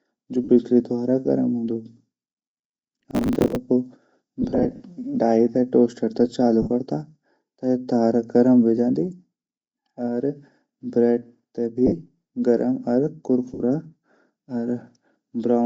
जू बिजली द्वारा गर्म हूंदी। हम जब ब्रेड थै टोस्ट करदा। वे की तार गर्म ह्वे जांदी तब ब्रेड थे भी गर्म कुरकुरा ब्राउन